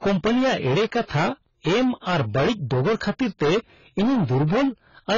ᱠᱳᱢᱯᱟᱱᱤᱭᱟᱜ ᱮᱲᱮ ᱠᱟᱛᱷᱟ ᱮᱢ ᱟᱨ ᱵᱟᱹᱲᱤᱡ ᱰᱚᱜᱚᱨ ᱠᱷᱟᱹᱛᱤᱨᱛᱮ ᱤᱧᱤᱧ ᱫᱩᱨᱵᱚᱞ